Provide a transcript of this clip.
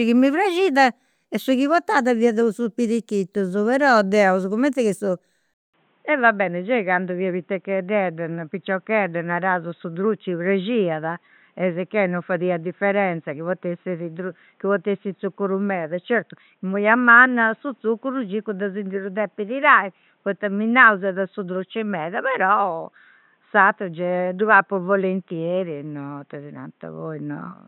chi mi praxiat est su chi portat fiat su pirichitus, però deu, sigumenti che su e va bene gei candu fia piticheddedda piciochedda naraus, su druci praxiat e sicchè non fadia diferenza chi potessit tzuccuru meda. Certu imui a manna su tzuccuru de si ndi ddu depi tirai, poita mi nauseada su druci meda, però s'ateru gei ddu papu volentieri, no tesinanta, poi no